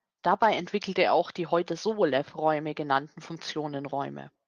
Dabei entwickelte er auch die heute Sobolew-Räume genannten Funktionenräume.